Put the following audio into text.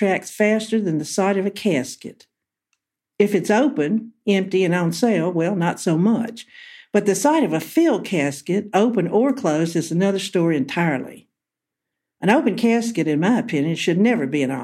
tracks faster than the sight of a casket. If it's open, empty, and on sale, well, not so much. But the sight of a filled casket, open or closed, is another story entirely. An open casket, in my opinion, should never be an